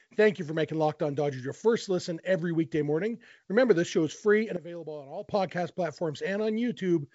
Thank you for making Locked On Dodgers your first listen every weekday morning. Remember, this show is free and available on all podcast platforms and on YouTube